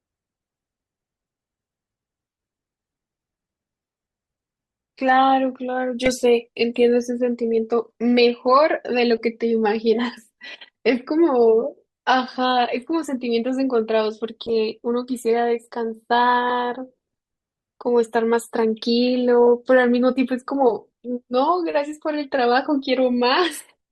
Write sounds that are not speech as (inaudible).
Claro, claro, yo sé, entiendo ese sentimiento mejor de lo que te imaginas. (laughs) Es como, ajá, es como sentimientos encontrados porque uno quisiera descansar, como estar más tranquilo, pero al mismo tiempo es como, no, gracias por el trabajo, quiero más.